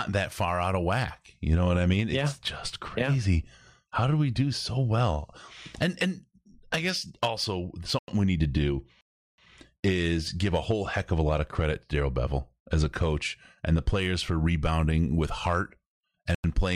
that far out of whack. You know what I mean? Yeah. It's just crazy. Yeah. How do we do so well? And and I guess also something we need to do is give a whole heck of a lot of credit to Darrell Bevell as a coach and the players for rebounding with heart and playing